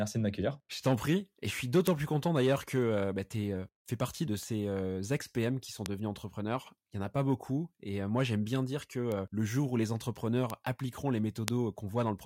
merci de m'accueillir. Je t'en prie. Et je suis d'autant plus content d'ailleurs que fait euh, bah, tu fais partie de ces ex-PM qui sont devenus entrepreneurs. Il y en a pas beaucoup. Et moi, j'aime bien dire que le jour où les entrepreneurs appliqueront les méthodos qu'on voit dans le